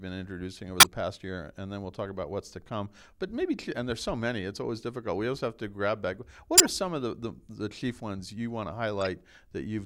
been introducing over the past year, and then we'll talk about what's to come. But maybe, and there's so many, it's always difficult. We always have to grab back. What are some of the, the, the chief ones you want to highlight that you've